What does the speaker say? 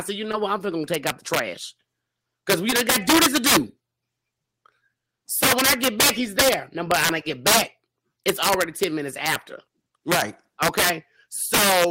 said, you know what? I'm going to take out the trash because we you know, got duties to do. So when I get back, he's there. Number when I get back, it's already 10 minutes after. Right. Okay. So